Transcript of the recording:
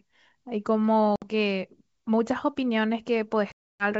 hay como que muchas opiniones que podés al